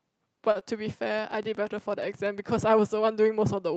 but to be fair I did better for the exam because I was the one doing most of the